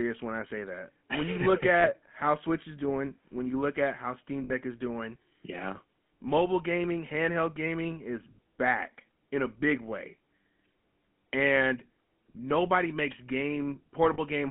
when I say that. When you look at how Switch is doing, when you look at how Steam Deck is doing, yeah mobile gaming, handheld gaming is back in a big way. And nobody makes game portable game